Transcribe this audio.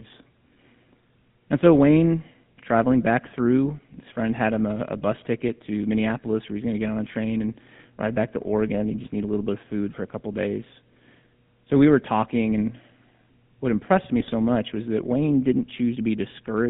And so Wayne, traveling back through, his friend had him a, a bus ticket to Minneapolis where he's going to get on a train and ride back to Oregon. He just needed a little bit of food for a couple days. So we were talking, and what impressed me so much was that Wayne didn't choose to be discouraged